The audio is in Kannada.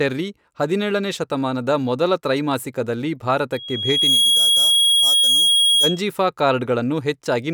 ಟೆರ್ರಿ, ಹದಿನೇಳನೇ ಶತಮಾನದ ಮೊದಲ ತ್ರೈಮಾಸಿಕದಲ್ಲಿ ಭಾರತಕ್ಕೆ ಭೇಟಿ ನೀಡಿದಾಗ, ಆತನು ಗಂಜಿಫಾ ಕಾರ್ಡ್ಗಳನ್ನು ಹೆಚ್ಚಾಗಿ